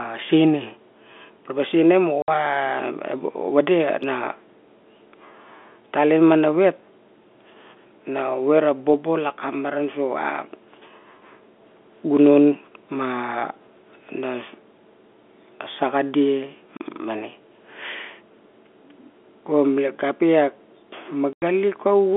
sene. Mura ba se ne moxowa nu vede a talien mana vet na vera bobo laxa maran so a gunan ma na saxadin ma na gom la gape iak magalik. Xavuxu